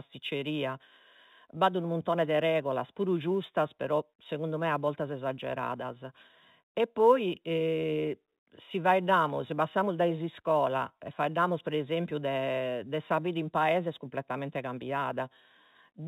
pasticceria, b'at unu muntone de regulas puru giustas però segundu me a bortas esageradas, e poi si faeddamus, si passamus dai s'iscola e faeddamus pre esempiu de de sa vida in paese est cumpletamente cambiada,